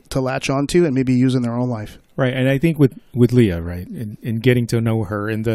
to latch onto and maybe use in their own life. Right. And I think with, with Leah, right, in, in getting to know her and the,